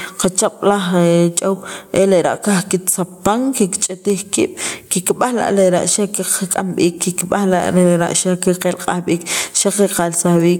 wa kachap jun laj ch'ew, e lera' kajkitzapan, kikch'itij kiib kikb'aj la' lera' xa' qak'am b'iik, kikb'aj la' lera xa' qelq'aj b'iik, kikb'aj la' lera' xa' qaqelsaj b'iik